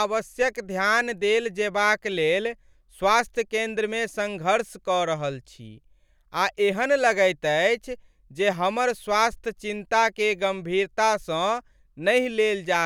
आवश्यक ध्यान देल जेबाक लेल स्वास्थ्य केन्द्रमे सङ्घर्ष कऽ रहल छी आ एहन लगैत अछि जे हमर स्वास्थ्य चिन्ताकेँ गम्भीरतासँ नहि लेल जा